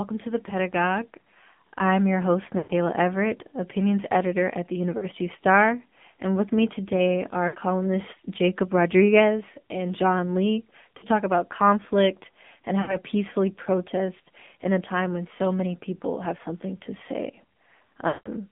welcome to The Pedagogue. I'm your host, Michaela Everett, opinions editor at the University Star. And with me today are columnists Jacob Rodriguez and John Lee talk about conflict and how peacefully protest in a time when so many people have something to say. Um,